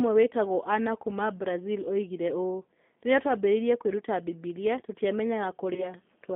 ũmwe wĩtagwo Anna, kuuma Brazil oigire ũũ: "Rĩrĩa twambĩrĩirie kwĩruta Bibilia, tũtiamenyaga kũrĩa